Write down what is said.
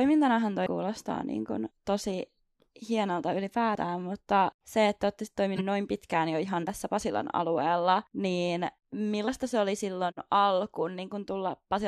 toimintanahan toi kuulostaa niin kuin tosi hienolta ylipäätään, mutta se, että olette toiminut noin pitkään jo ihan tässä Pasilan alueella, niin millaista se oli silloin alkuun niin kun tulla Pasilan